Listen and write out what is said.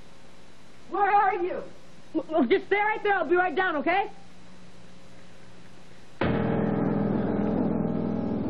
Where are you? Well, just stay right there. I'll be right down, okay?